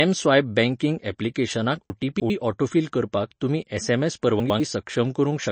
M swipe banking ऍप्लिकेशनाक O T P autofill करपाक तुमी एस. एम. एस. परवांगी सक्षम करूंक